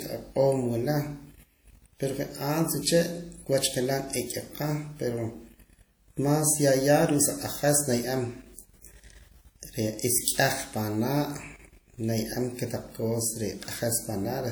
kota aq'oom wila pero je' antes uche' wach je'la n'ik'iqa pero más ya ya ruu' sa q'ajas na ye'eem isk'aj panaa na ye'eem kotaq cosa q'ajas panaa reh